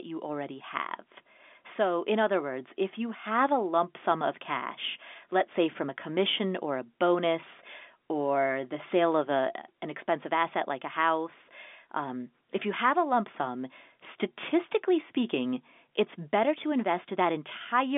you already have. So, in other words, if you have a lump sum of cash, let's say from a commission or a bonus or the sale of a, an expensive asset like a house. Um, if you have a lump sum, statistically speaking, it's better to invest that entire